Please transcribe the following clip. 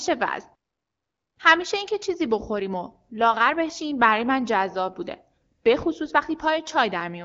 وزن همیشه اینکه چیزی بخوریم و لاغر بشیم برای من جذاب بوده. به خصوص وقتی پای چای در میون